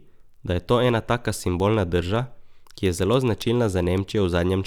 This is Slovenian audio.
da je to ena taka simbolna drža, ki je zelo značilna za Nemčijo v zadnjem